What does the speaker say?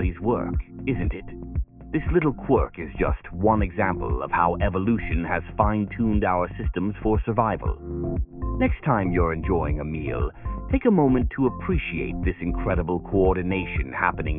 work, isn't it? This little quirk is just one example of how evolution has fine-tuned our systems for survival. Next time you're enjoying a meal, take a moment to appreciate this incredible coordination happening